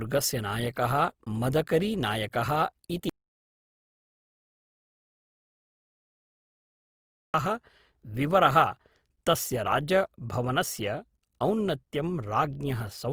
नायकः मदकरी नायकः इति विवरः तस्य राज्यभवनस्य औन्नत्यं राज्ञः